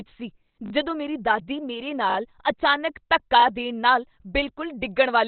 ਵਿੱਚ ਸੀ ਜਦੋਂ ਮੇਰੀ ਦਾਦੀ ਮੇਰੇ ਨਾਲ ਅਚਾਨਕ ਧੱਕਾ ਦੇਣ ਨਾਲ ਬਿਲਕੁਲ ਡਿੱਗਣ ਵਾਲੀ